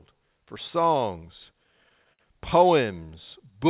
for songs, poems,